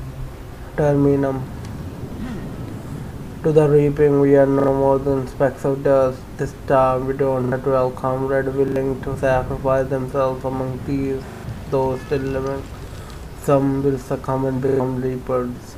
Terminum. To the reaping we are no more than specks of dust. This time we don't have to welcome red willing to sacrifice themselves among these those still living. Some will succumb and become Reapers.